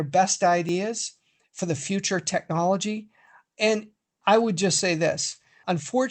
best ideas for the future technology. And I would just say this